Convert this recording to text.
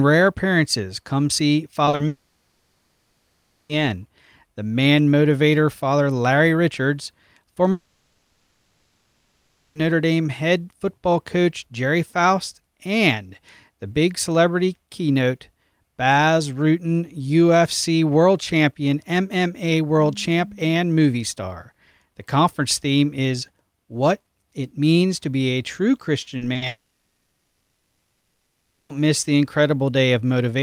rare appearances, come see Father EWTN, the man motivator Father Larry Richards, Former Notre Dame head football coach Gerry Faust and the big celebrity keynote Bas Rutten, UFC world champion, MMA world champ, and movie star. The conference theme is What It Means to Be a True Christian Man miss the incredible day of